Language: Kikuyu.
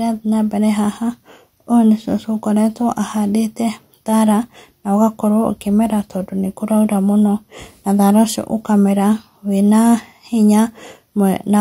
kĩrathiĩ na mbere haha. Ũyũ nĩ cũcũ ũkoretwo ahandĩte thaara, na ũgakorwo ũkĩmera tondũ nĩ kũraura mũno, na thaara ũcio ũkamera, wĩna hinya na